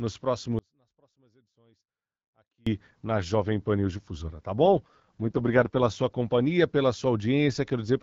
nos próximos, aqui na Jovem Pan News Difusora, tá bom? Muito obrigado pela sua companhia, pela sua audiência. Quero dizer para